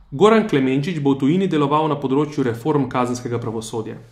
Goran Klemenčič bo v tujini deloval na področju reform kazenskega pravosodja.